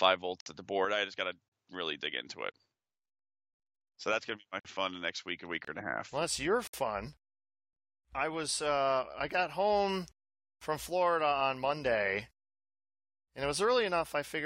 5 volts at the board. I just got to really dig into it. So that's going to be my fun the next week, a week and a half. Well, that's your fun. I was, uh, I got home from Florida on Monday, and it was early enough. I figured,